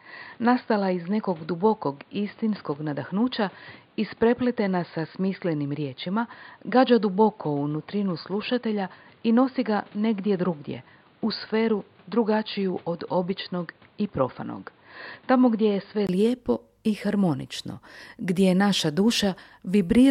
Nastala iz nekog dubokog istinskog nadahnuća, isprepletena sa smislenim riječima, gađa duboko u nutrinu slušatelja i nosi ga negdje drugdje, u sferu drugačiju od običnog i profanog. Tamo gdje je sve lijepo i harmonično, gdje je naša duša vibrira